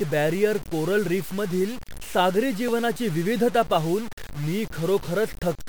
barrier coral रीफमधील सागरी जीवनाची विविधता पाहून मी खरोखरच थक्क